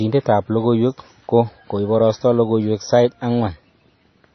Sirindet ab logoiywek ko koibaraste logoiywek sait ang'wan